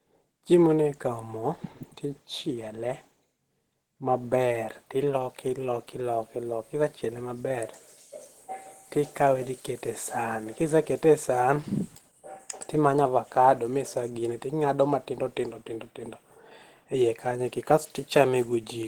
Chiemoni ikawo mo ti chiele maber tiloke iloke iloke iloke, kisechiele maber tikawe tikete sahan, kisekete sahan nimanyo avakado misegine ti nga'do matindo tindo tindo hiye kanyo kasto ichame gi ojiko